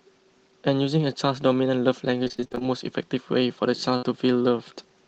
and using a child's dominant love language is the most effective way for the child to feel loved